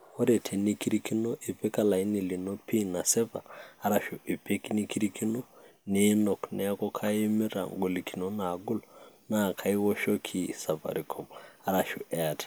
Ore tenekirikino ipik olaini lino PIN nasipa, arashu ipik nekirikino, niinok neeku kaiimita ing'olikinot naagol. Naa kaioshoki Safaricom arashu Airtel.